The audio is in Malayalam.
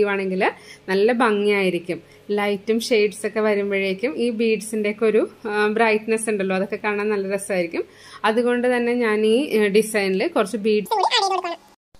ചെയ്യുവാണെങ്കിൽ നല്ല ഭംഗിയായിരിക്കും ലൈറ്റും ഷെയ്ഡ്സൊക്കെ ഒക്കെ വരുമ്പോഴേക്കും ഈ ബീഡ്സിൻ്റെയൊക്കെ ഒരു ബ്രൈറ്റ്നെസ് ഉണ്ടല്ലോ അതൊക്കെ കാണാൻ നല്ല രസമായിരിക്കും അതുകൊണ്ട് തന്നെ ഞാൻ ഈ ഡിസൈനിൽ കുറച്ച് ബീഡ്സും കൂടി ആഡ് ചെയ്ത് കൊടുക്കുകയാണ്